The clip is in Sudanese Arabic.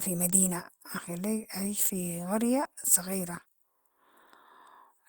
في مدينة، اخير لي أعيش في قرية صغيرة،